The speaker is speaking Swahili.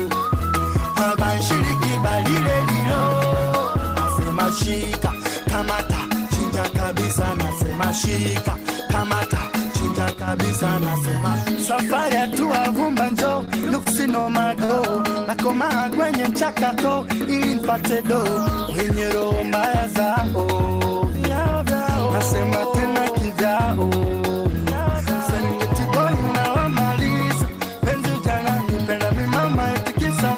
abanshiriki balile lilo. Nasema shika, kamata, chinja kabisa, nasema shika, kamata Najuta kabisa nasema safari hatua vumba njo nuksino mago nakomaa kwenye mchakato ili mpate do mwenye roho mbaya za